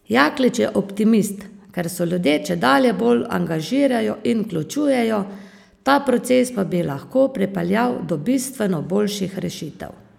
Jaklič je optimist, ker se ljudje čedalje bolj angažirajo in vključujejo, ta proces pa bi lahko pripeljal do bistveno boljših rešitev.